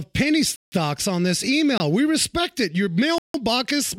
of penny stocks on this email. We respect it. Your mailbox is,